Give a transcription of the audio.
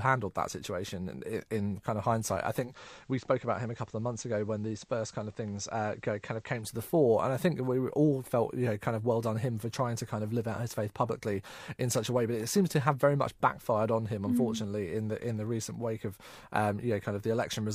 handled that situation in, in kind of hindsight. I think we spoke about him a couple of months ago when these first kind of things uh, go, kind of came to the fore, and I think we all felt you know kind of well done him for trying to kind of live out his faith publicly in such a way, but it seems to have very much backfired on him, mm. unfortunately, mm. in the in the recent wake of um, you know kind of the election